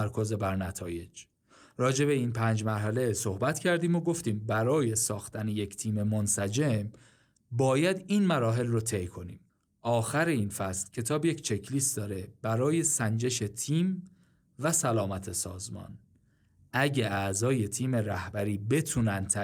تمرکز بر نتایج راجع به این پنج مرحله صحبت کردیم و گفتیم برای ساختن یک تیم منسجم باید این مراحل رو طی کنیم آخر این فصل کتاب یک چکلیست داره برای سنجش تیم و سلامت سازمان اگه اعضای تیم رهبری بتونن